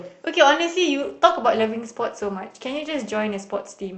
okay honestly you talk about loving sports so much can you just join a sports team